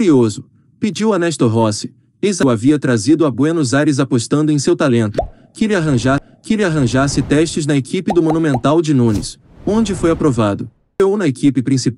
Furioso, pediu a Néstor Rossi, ex-zagueiro o havia trazido a Buenos Aires apostando em seu talento, que lhe arranjasse testes na equipe do Monumental de Nunes, onde foi aprovado. Estreou na equipe principal